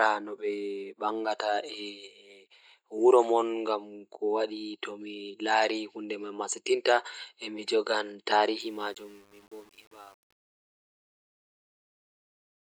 no ɓe bangata So tawii miɗo waawi huli yeeso ngal ngam ndaarayde nguurndam ngoni, mi waɗataa foti laawol nguurndam Aafrik goɗɗum ngam waɗtude ɓe njaɓɓu e leydi maɓɓe. Ko nde o waɗataa ɗaɓɓude nguurndam njomdirde maɓɓe, ndee ngal oɗoo waɗii haayre